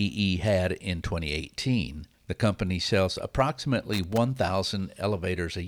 IEE had in 2018. The company sells approximately 1,000 elevators a